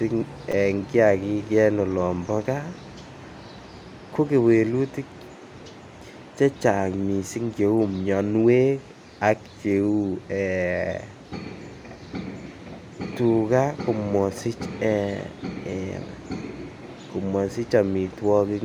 en kiagik en olombo gaa ko kewelutik chechang' missing' che uu mionwek ak che uu ee tuga komosich omitwokik